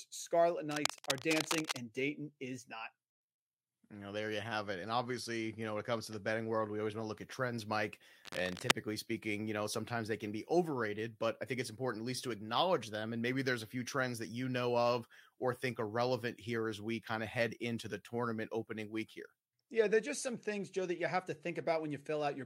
Scarlet Knights are dancing, and Dayton is not you know, there you have it. And obviously, you know, when it comes to the betting world, we always want to look at trends, Mike. And typically speaking, you know, sometimes they can be overrated, but I think it's important at least to acknowledge them. And maybe there's a few trends that you know of or think are relevant here as we kind of head into the tournament opening week here. Yeah, they're just some things, Joe, that you have to think about when you fill out your